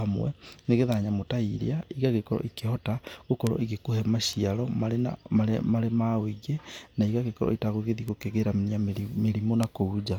hamwe, nĩgetha nyamũ ta iria ĩgakĩhota gũkorwo ĩgĩkũhe maciaro marĩ ma ũingĩ, na igagĩkorwo itagũgĩthiĩ kũgĩrania mĩrimũ na kũu nja.